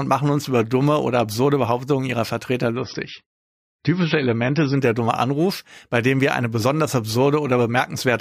und machen uns über dumme oder absurde Behauptungen ihrer Vertreter lustig. Typische Elemente sind der dumme Anruf, bei dem wir eine besonders absurde oder bemerkenswerte